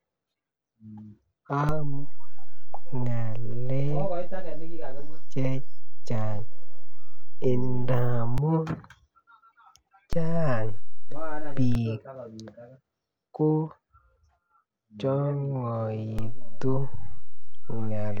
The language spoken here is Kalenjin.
ak ng'alek chechang endamun Chang bik ko changitu ng'alek